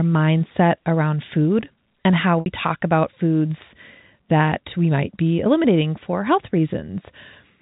mindset around food and how we talk about foods that we might be eliminating for health reasons